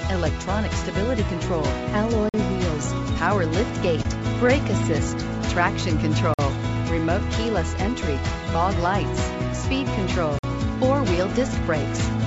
Electronic stability control, alloy wheels, power lift gate, brake assist, traction control, remote keyless entry, fog lights, speed control, four-wheel disc brakes,